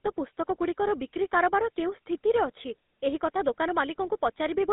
ପୁସ୍ତକଗୁଡ଼ିକର ବିକ୍ରି କାରବାର କେଉଁ ସ୍ଥିତିରେ ଅଛି, ଏହି କଥା ଦୋକାନ ମାଲିକଙ୍କୁ ପଚାରିବି